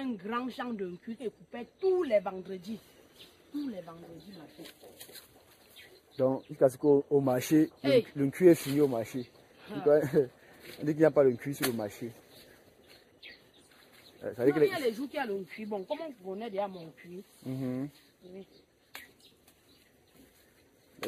un grand champ de cuir qui coupait tous les vendredis. Tous les vendredis matin. Donc, jusqu'à ce qu'au marché, le, le est fini au marché. Dès qu'il n'y a pas le cuit sur le marché. Euh, il y a les jours mhm. qu'il y a le cuit. Bon, comment vous connaît déjà mon cuit mm oui.